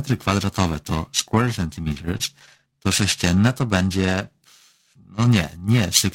kwadratowe to square centimeters, to sześcienna to będzie, no nie, nie six